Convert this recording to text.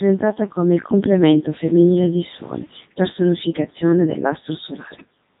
rappresentata come il complemento femminile di Sole, personificazione dell'astro solare.